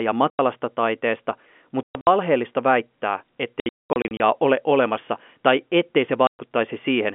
ja matalasta taiteesta, mutta valheellista väittää, ettei jakolinjaa ole olemassa tai ettei se vaikuttaisi siihen,